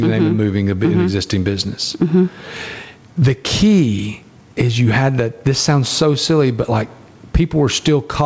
the mm-hmm. name and moving mm-hmm. an existing business. Mm-hmm. The key is you had that. This sounds so silly, but like people were still